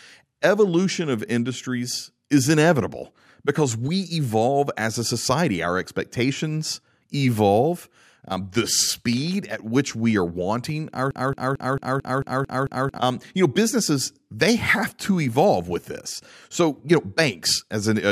Evolution of industries is inevitable because we evolve as a society, our expectations evolve. Um, the speed at which we are wanting our Um, you know, businesses they have to evolve with this. So, you know, banks as an uh,